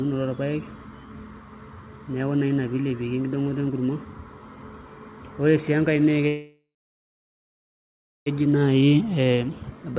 orpaek neeku naa ina pee ilepieki enkidong'oto enkurma ore sii enkae naa keji naai